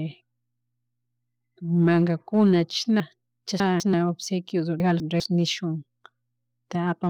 mangakuna chishna, chasnakuna, obsequios, regalos nishun ta